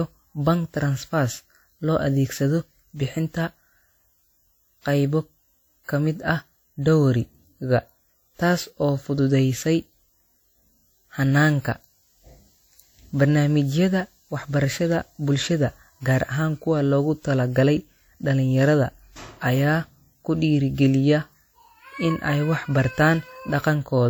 bank transfers loo adeegsado bixinta qaybo ka mid ah dowry-ga, taas oo fududeysay hannaanka. Barnaamijyada waxbarashada bulshada, gaar ahaan kuwa loogu talagalay dhalinyarada, ayaa ku dhiirrigeliya in ay wax ka bartaan dhaqankooda